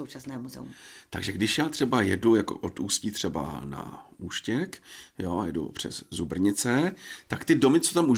současné muzeum. Takže když já třeba jedu jako od Ústí třeba na Úštěk, jo, jedu přes Zubrnice, tak ty domy, co tam už